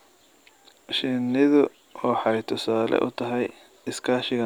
Shinnidu waxay tusaale u tahay iskaashiga